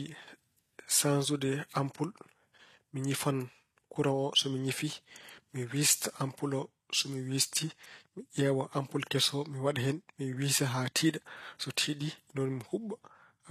saanjude ampul, mi ñifan kuraŋ o. So mi ñifii, mi wiista ampul o. So mi wiisti, mi ƴeewa ampul keso o, mi waɗa hen. Mi wiisa haa tiiɗa. So tiiɗi, ni woni mi huɓɓa